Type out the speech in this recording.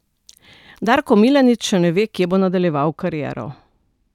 Darko Milanič še ne ve, kje bo nadaljeval kariero.